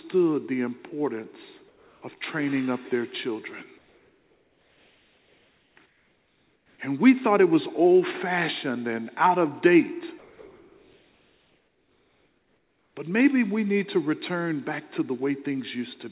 understood the importance of training up their children. And we thought it was old fashioned and out of date. But maybe we need to return back to the way things used to